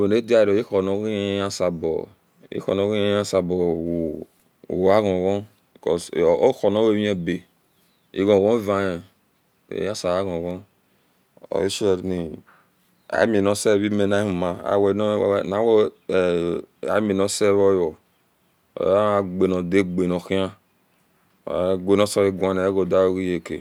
ahro nigeya yasab ahronigiye yasab owia ghon ghon ahro naanieba eghon ghon ban ahiesa eghon ghon oshabi aminisevemi nawuma awe aminisevemi nawuma awe aminisevearo ohin genida genhin ogauanisea una egodioke yeke